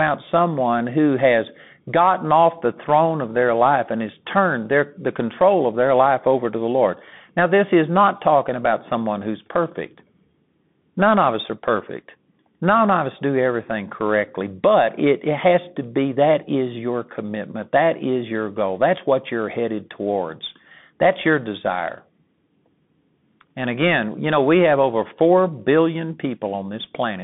about someone who has gotten off the throne of their life and has turned their, the control of their life over to the Lord. Now, this is not talking about someone who's perfect. None of us are perfect. None of us do everything correctly, but it, it has to be that is your commitment. That is your goal. That's what you're headed towards. That's your desire. And again, you know, we have over 4 billion people on this planet